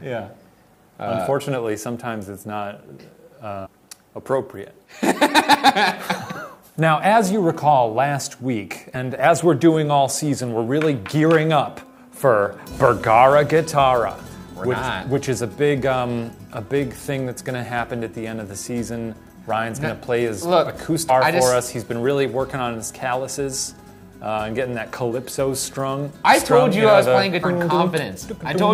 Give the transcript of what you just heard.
Yeah. Uh, Unfortunately, sometimes it's not um, appropriate. now, as you recall last week, and as we're doing all season, we're really gearing up for Bergara Guitara. Which, which, is a big, um, a big thing that's going to happen at the end of the season. Ryan's going to play his look, acoustic guitar look, for just, us. He's been really working on his calluses uh, and getting that calypso strung. I strung, told you, you know, I was the, playing guitar in confidence. I told